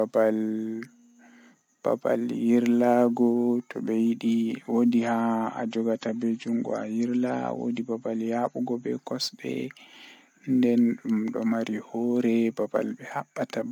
nyama bredi be